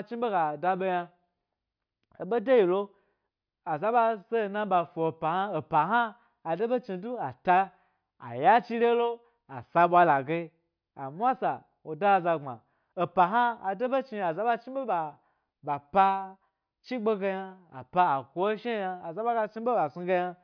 chni ɓe ga da ɓe yna. Eɓe deyi lo, aza ɓa si ena ɓa fu pa yna epa hna ade ɓe chni du ata, aya cire lo asa ɓwa la ge a mwa sa, woda aza gbma, epa hna ade ɓe chni aza ɓa chni ɓee ɓa pa chigbe ge yna apa a ku estini'o yna, aza ɓage chni ɓe ɓa snu ge yna